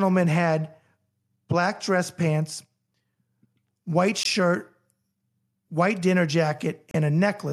gentleman had black dress pants, white shirt, white dinner jacket, and a necklace